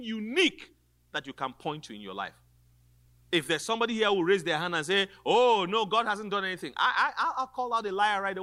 unique that you can point to in your life. If there's somebody here who raise their hand and say, Oh, no, God hasn't done anything, I, I, I'll call out a liar right